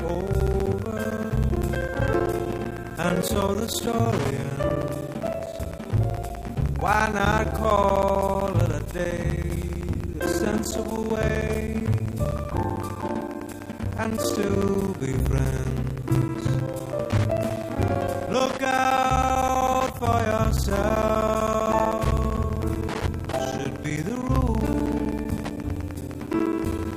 and so the story ends. Why not call it a day, a sensible way, and still be friends? Look out for yourself, should be the rule.